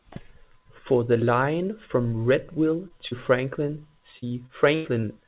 For the line from Readville to Franklin, see Franklin